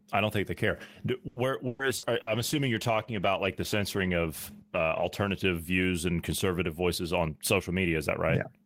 I don't think they care. Where where is I'm assuming you're talking about like the censoring of uh, alternative views and conservative voices on social media. Is that right? Yeah,